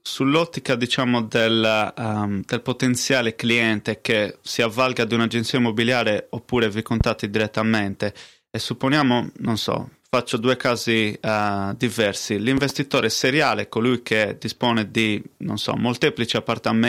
Sull'ottica diciamo, del, um, del, potenziale cliente che si avvalga di un'agenzia immobiliare oppure vi contatti direttamente e supponiamo, non so, faccio due casi uh, diversi, l'investitore seriale, colui che dispone di, non so, molteplici appartamenti